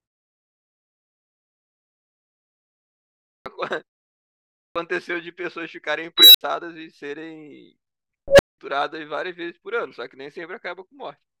aconteceu de pessoas ficarem pressadas e serem trituradas várias vezes por ano, só que nem sempre acaba com morte.